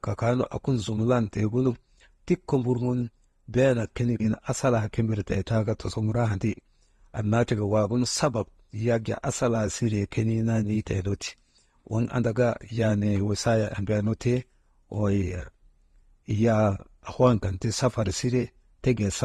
kakaanu akun zumulan tiigunu tik komborŋun Beenak kenigin asalaa kimbirtee taa kaa tusuŋurandi, annnaa tika wagunu sabab asalaa siree kenii naa niitenu ti, waŋ andaka yaanii wisaayaa embeenu ti, wey yaa ahuwan kan ti safar sire, teket